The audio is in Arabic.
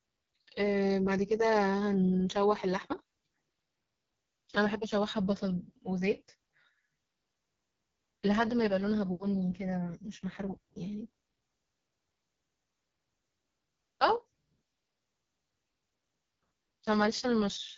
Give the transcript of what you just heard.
آه، بعد كده هنشوح اللحمة انا بحب اشوحها ببصل وزيت لحد ما يبقى لونها بني كده مش محروق يعني اه اه معلش انا مش